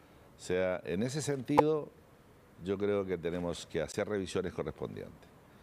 sea, en ese sentido, yo creo que tenemos que hacer revisiones correspondientes.